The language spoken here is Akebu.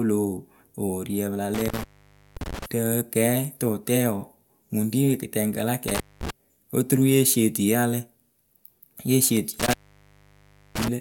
lo wo owooruyǝ pɨ la Rɨ kɛɛtʊʊtǝǝ wɔɔ, ŋwʊ ŋ ri kɨtɛŋkǝ la oturu ye sie tuii ya lɛɛ, ye sie otui lǝ.